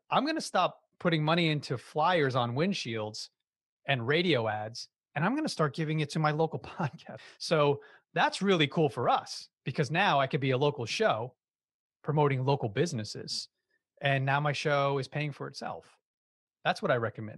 I'm going to stop putting money into flyers on windshields and radio ads, and I'm going to start giving it to my local podcast. So that's really cool for us because now I could be a local show promoting local businesses. And now my show is paying for itself. That's what I recommend.